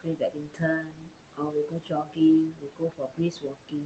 play badminton or we go jogging we go for brisk walking